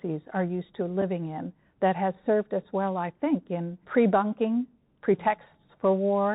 are used to living in that has served us well, I think, in pre-bunking pretexts for war